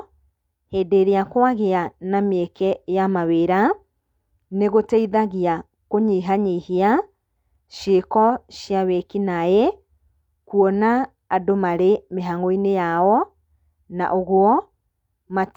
hĩndĩ ĩrĩa kwagĩa na mĩeke ya mawĩra, nĩgũteithagia kũnyihanyihia ciĩko cia wĩkinaĩ. Kuona andũ marĩ mĩhang'o-inĩ yao, na ũguo